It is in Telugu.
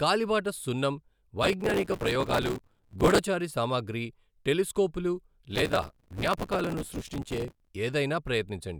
కాలిబాట సున్నం, వైజ్ఞానిక ప్రయోగాలు, గూఢచారి సామాగ్రి, టెలిస్కోపులు లేదా జ్ఞాపకాలను సృష్టించే ఏదైనా ప్రయత్నించండి.